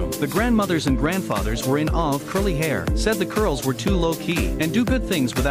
the grandmothers and grandfathers were in awe of curly hair. Said the girls were too low-key and do good things without